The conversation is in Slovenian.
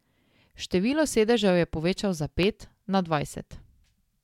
Število sedežev je povečal za pet, na dvajset.